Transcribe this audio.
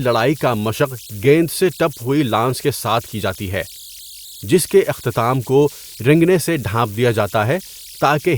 لڑائی کا مشق گیند سے ٹپ ہوئی لانس کے ساتھ کی جاتی ہے، جس کے اختتام کو رنگنے سے ڈھانپ دیا جاتا ہے تاکہ